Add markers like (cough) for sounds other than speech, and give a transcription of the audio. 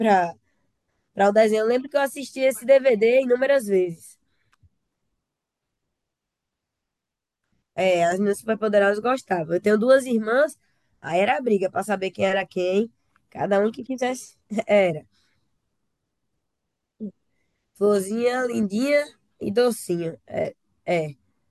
pra, pra o desenho. Eu lembro que eu assisti esse DVD inúmeras vezes. É, as minhas superpoderosas gostavam. Eu tenho duas irmãs, aí era briga pra saber quem era quem, cada um que quisesse. (laughs) Era. Florzinha, lindinha e docinho. É, é,